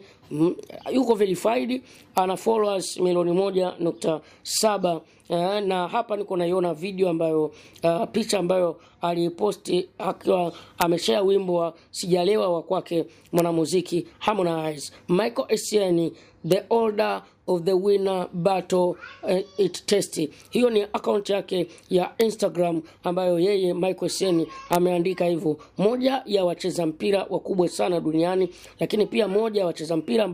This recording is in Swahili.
mm, yuko verified ana followers milioni moja nukta saba eh, na hapa niko naiona video ambayo uh, picha ambayo aliposti akiwa ameshare wimbo wa sijalewa wa kwake mwanamuziki Harmonize. Michael SN the order of the winner battle uh, it test. Hiyo ni account yake ya Instagram ambayo yeye Michael Essien ameandika Hakika hivyo, moja ya wacheza mpira wakubwa sana duniani, lakini pia moja ya wacheza mpira